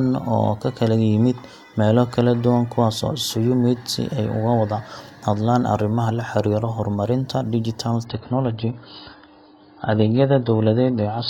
oo ka kala yimid meelo kala duwan, kuwaas oo isugu yimid si ay uga wada hadlaan arrimaha la xiriira horumarinta digital technology, adeegyada dawladeed ee